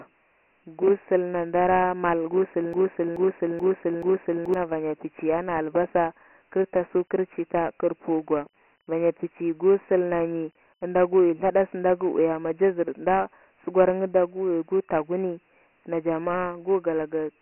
go sɚlna ndara mal, go sɚlna vanya pɚchi ana albasa, kɚl tasɚu kɚl chita gɚr pɚu gwa vɚnya pɚchi go sɚlnanyi ɚnda goi kala sɚnda gɚ uya, maja zɚr nda sɚgwarng da gɚ uya go tagu ni nacha maa go galaka